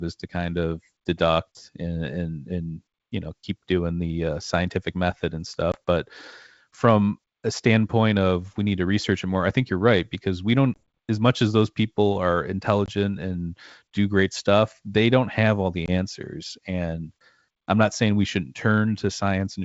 is to kind of deduct and and, and you know keep doing the uh, scientific method and stuff but from a standpoint of we need to research it more i think you're right because we don't as much as those people are intelligent and do great stuff they don't have all the answers and i'm not saying we shouldn't turn to science and